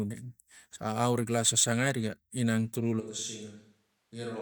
uneng a- a- a au rik lasosangai riga inang tru lo tang singa giro